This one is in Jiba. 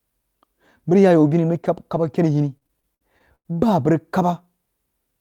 bəg rig yah ayaubini mrig khab akar hini bah a bəg rig khaba